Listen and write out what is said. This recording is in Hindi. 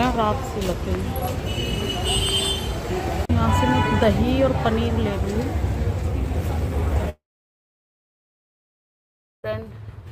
हैं रात से लगते हैं यहाँ से मैं दही और पनीर ले रही हूँ फ्रेंड